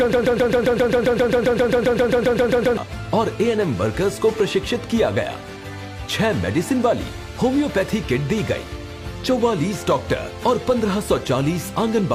और ANM workers को प्रशिक्षित किया गया छह मेडिसिन वाली होम्योपैथी किट दी गई चौवालीस डॉक्टर और 1540 आंगनबाड़ी